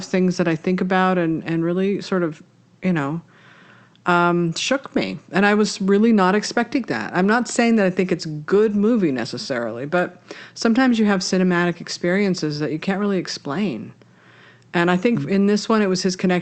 things that I think about and, and really sort of, you know, um, shook me. And I was really not expecting that. I'm not saying that I think it's good movie necessarily, but sometimes you have cinematic experiences that you can't really explain. And I think in this one, it was his connection